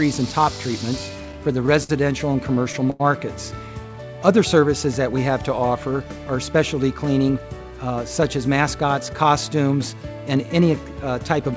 and top treatments for the residential and commercial markets. Other services that we have to offer are specialty cleaning, uh, such as mascots, costumes, and any uh, type of